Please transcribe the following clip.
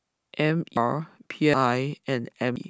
M E R P I and M C